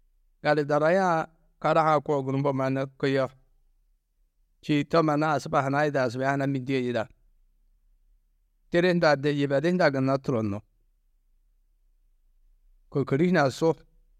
Gali darraya-ã karaha-ã ko gunú, mbo mannu kuyo, či to manu asuba huna yida asubia huna mîndie yida tiri hundã de yibedi hundã gunnna turonnu. Kôkori hunã su